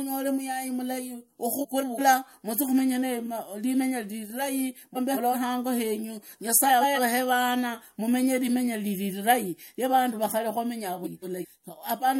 munyole muyai mulai wamuvugula muvihumenya naye limenya rirai, murombe hango henyu nyasaye avahee rana mumenye limenya rirai kuri vandu va kare nwamenyanga vulai, apana